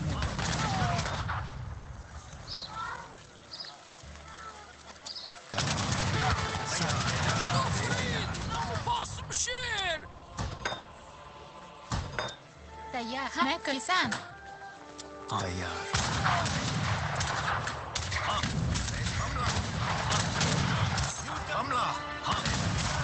मैं करूँ तैयार मैं किसान तैयार